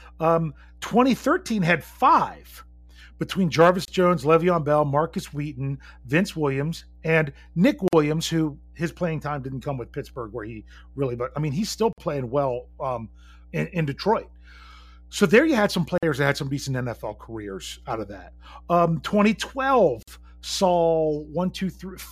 Um, 2013 had five between Jarvis Jones, Le'Veon Bell, Markus Wheaton, Vince Williams, and Nick Williams, who his playing time didn't come with Pittsburgh, where he really, but I mean, he's still playing well um, in, in, Detroit. So there you had some players that had some decent NFL careers out of that. Um, 2012 saw one, two, three,